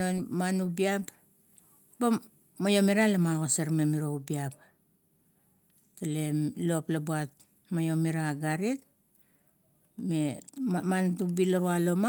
man ubiap, ba maiomira la magosar meng miro ubiap, tale lop la buat maniomira agarit me ubi la tualo